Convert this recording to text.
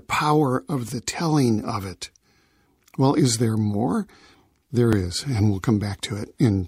power of the telling of it. Well, is there more? There is, and we'll come back to it in